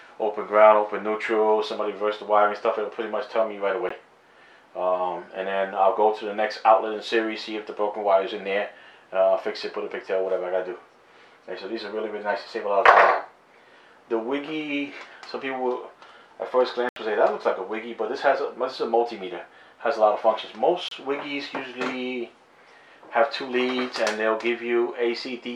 open ground, open neutral, somebody reverse the wiring stuff. It'll pretty much tell me right away. Um, and then I'll go to the next outlet in series, see if the broken wire is in there uh, fix it, put a pigtail, whatever I gotta do. Okay, so these are really, really nice. to save a lot of time. The wiggy, some people will, at first glance would say that looks like a wiggy, but this has a, this is a multimeter. Has a lot of functions. Most wiggies usually have two leads, and they'll give you AC,